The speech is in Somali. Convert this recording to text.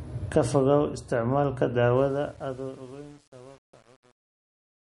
Ka fogow isticmaalka daawada adoon ogayn sababta cudurka digaagga.